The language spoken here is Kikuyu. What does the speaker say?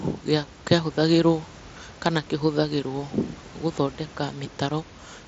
gĩa kĩahũthagĩrwo, kana kĩhũthagĩrwo gũthondeka mĩtaro